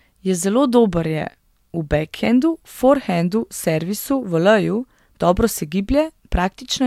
Je zelo dober je v bekhendu, forhendu, servisu, voleju, dobro se giblje, praktično